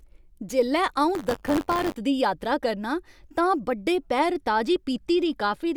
जेल्लै अऊं दक्खन भारत दी यात्रा करना आं तां बड्डे पैह्र ताजी पीह्ती दी काफी